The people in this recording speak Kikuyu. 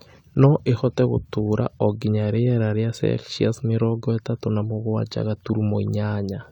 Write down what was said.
No ĩhote gũtũũra o nginya rĩera rĩa Celsius mĩrongo ĩtatũ na mũgwanja gaturumo inyanya.